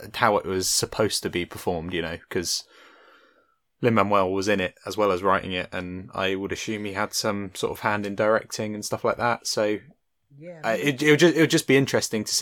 how it was supposed to be performed, you know, because Lin Manuel was in it as well as writing it, and I would assume he had some sort of hand in directing and stuff like that. So yeah, uh, it, it would just it would just be interesting to see